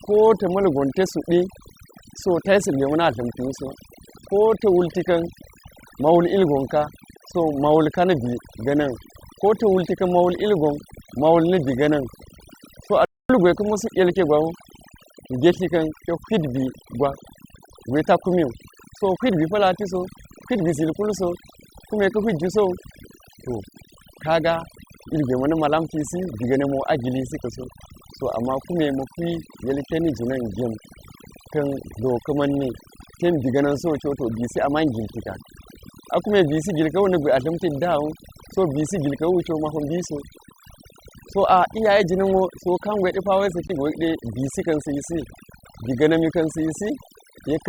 ko ta̱ ma̱lgon te suɗi so ta yisi yilgwe ma̱na ɗla̱mti ilgwe ka̱na dla̱mtiwu so, ko ta̱ wulti ka̱n ka wul ka so ma wulka na̱ bi ga̱na̱n ko ta̱ wulti ka̱n ma wul ilgon ma wulka na bi ga̱na̱n, so a lugwe ko ma suk yilke gwawu ngetii ka̱n ta̱k hwit bi gwa gwe ta kumi, so hwit bi pa̱lati so, hwit bi zil kul so kume ka̱ hwit gwi so to kaga ilgwe ma̱na̱nma lamti si bi ga̱na̱mi wo a gilisi ka̱so so ama kume ma̱ hwi yilkeni jina̱n gem ta̱n dloka̱ma̱nni tem bi ga̱na̱nso cwo bisi a man giltika a kume biis gilka̱wu na̱ggwe a dla̱m teddawo so bisi gilka̱wu cwo mapo mbiso so a iyaye jina̱n so kangwe depa wo sa̱ tligo yek ɗe bisi ka̱n sa̱ yisi bi ga̱na̱min ka̱ yisi